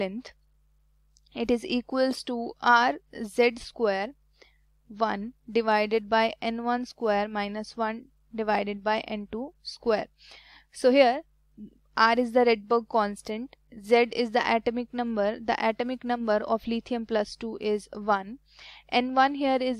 it is equals to r z square 1 divided by n1 square minus 1 divided by n2 square. So here r is the Rydberg constant, z is the atomic number, the atomic number of lithium plus 2 is 1, n1 here is